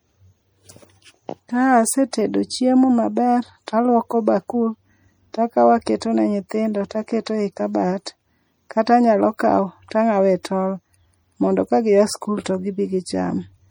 Ka asetedo chiemo maber, taluoko bakul, takao aketo ne nyithindo, taketo e kabat. Kata anyalo kao, tangáo e tol, mondo kagia skul to gibii gicham